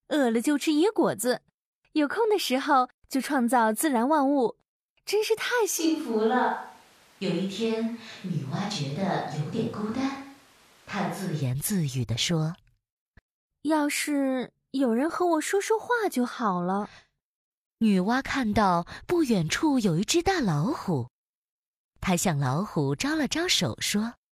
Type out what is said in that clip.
饿了就吃野果子，有空的时候就创造自然万物，真是太幸福了。有一天，女娲觉得有点孤单，她自言自语的说。要是有人和我说说话就好了。女娲看到不远处有一只大老虎，她向老虎招了招手，说